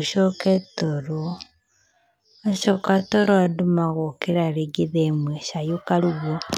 ũcoke toro, wacoka toro andũ magokĩra rĩngĩ thaa ĩmwe, cai ũkarugwo,